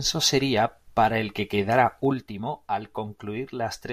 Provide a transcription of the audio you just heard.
sería para el que quedara último al concluir las tres